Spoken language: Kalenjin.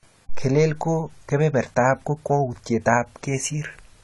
Kelel ko kepepertap kakwoutietap kesir